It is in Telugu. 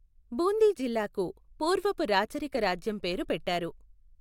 బూందీ జిల్లాకు పూర్వపు రాచరిక రాజ్యం పేరు పెట్టారు.